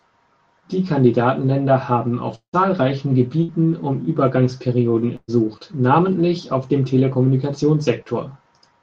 Die Kandidatenländer haben auf zahlreichen Gebieten um Übergangsperioden ersucht, namentlich auf dem Telekommunikationssektor.